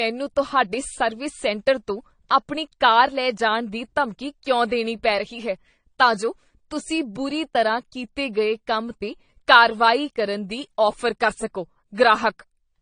ਮੈਨੂੰ ਤੁਹਾਡੇ service centre ਤੋਂ ਆਪਣੀ ਕਾਰ ਲੈ ਜਾਣ ਦੀ ਧਮਕੀ ਕਿਉਂ ਦੇਣੀ ਪੈ ਰਹੀ ਹੈ ਤਾਂ ਜੋ ਤੁਸੀਂ ਬੁਰੀ ਤਰ੍ਹਾਂ ਕੀਤੇ ਗਏ ਕੰਮ 'ਤੇ ਕਾਰਵਾਈ ਕਰਨ ਦੀ ਔਫ਼ਰ ਕਰ ਸਕੋ? ਗ੍ਰਾਹਕ